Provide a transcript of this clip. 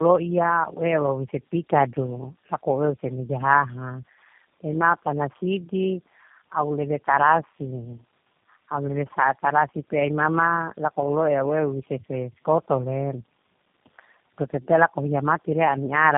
loiya au peu uwa hise pikadu kaju aueu hise mejahaha pe ma tana sidi au lele tarasi. au lele tarasi pea imama laku au loiya au peuwa hise sikotole. sikotole pea laku au hiha mati ria amia